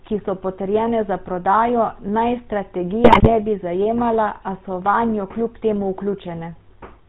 ki so potrjene za prodajo, naj strategija ne bi zajemala, a so vanjo kljub temu vključene.